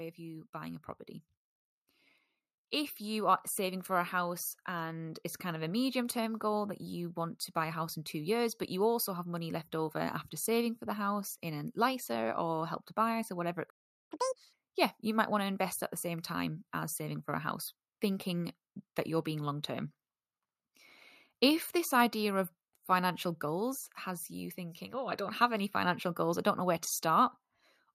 way of you buying a property. If you are saving for a house and it's kind of a medium term goal that you want to buy a house in two years, but you also have money left over after saving for the house in a LISA or help to buy, or whatever it could be, yeah, you might want to invest at the same time as saving for a house thinking that you're being long term. If this idea of financial goals has you thinking, oh, I don't have any financial goals, I don't know where to start,